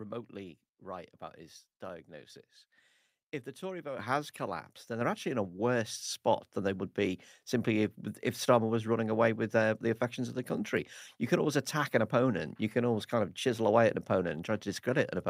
remotely right about his diagnosis, if the Tory vote has collapsed, then they're actually in a worse spot than they would be simply if, if Starmer was running away with uh, the affections of the country. You can always attack an opponent. You can always kind of chisel away at an opponent and try to discredit an